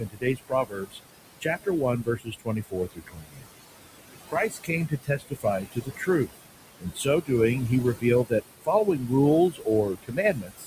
and today's Proverbs chapter 1, verses 24 through 28. Christ came to testify to the truth. In so doing, he revealed that following rules or commandments